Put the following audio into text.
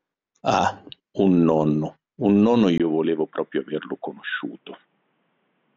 Ah, un nonno, un nonno io volevo proprio averlo conosciuto.